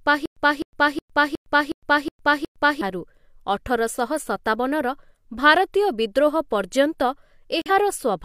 ଠାରୁ, ଅଠରଶହ ସତାବନର ଭାରତୀୟ ବିଦ୍ରୋହ ପର୍ଯ୍ୟନ୍ତ, ଏହାର ସ୍ୱଭାବ